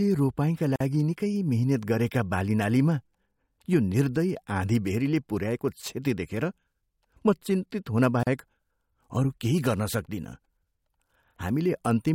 रोपाइँका लागि निकै मिहिनेत गरेका बालीनालीमा यो निर्दयी आँधीबेहरीले पुऱ्याएको क्षति देखेर म चिन्तित हुन बाहेक अरू केही गर्न सक्दिनँ। हामीले अन्तिम